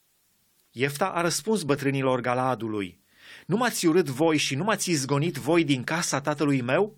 Iefta a răspuns bătrânilor Galaadului, nu m-ați urât voi și nu m-ați izgonit voi din casa tatălui meu?